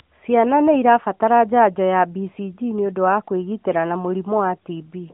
Ciana nĩirabatara njanjo ya BCG nĩũndũ wakwĩgitĩra na mũrimũ waTB